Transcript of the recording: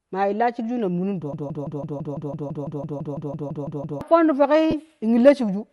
maa illa shigju nen munun doo koon ti tokgi in illo shigju,